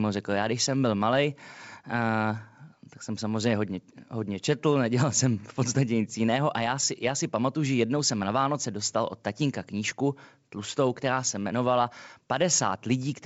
řekl. Já, když jsem byl malý, uh, eh, tak jsem samozřejmě hodně, hodně četl, nedělal jsem v podstatě nic jiného a já si, já si pamatuju, že jednou jsem na Vánoce dostal od tatínka knížku tlustou, která se jmenovala 50 lidí,